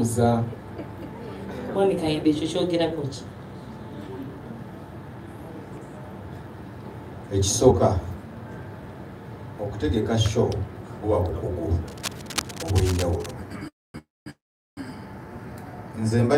hamuza ekisooka okutegeka show buwa bukugu obwenjawulo nze mbadde